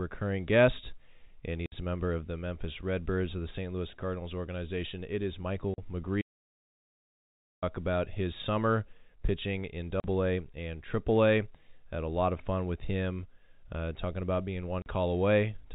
recurring guest and he is a member of the Memphis Redbirds of the St. Louis Cardinals organization. It is Michael McGreevy talk about his summer pitching in AA and AAA. I had a lot of fun with him uh, talking about being one call away,